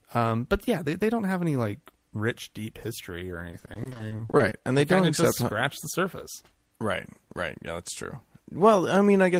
Um, but yeah, they they don't have any like rich deep history or anything. I mean, right, and they, they don't accept just scratch the surface. Right, right. Yeah, that's true. Well, I mean, I guess